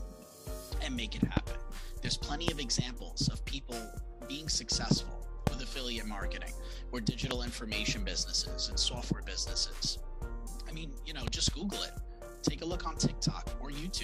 and make it happen. There's plenty of examples of people being successful with affiliate marketing or digital information businesses and software businesses. I mean, you know, just Google it. Take a look on TikTok or YouTube,